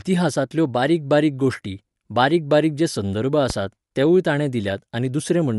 इतिहासांतल्यो बारीक बारीक गोश्टी, बारीक बारीक जे संदर्भ आसात तेवूय ताणें दिल्यात आनी दुसरें म्हणजे